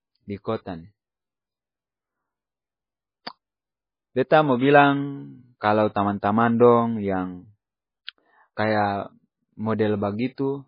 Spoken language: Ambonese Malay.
di kota ni beta mau bilang kalo tamang-tamang dong yang kaya model bagitu,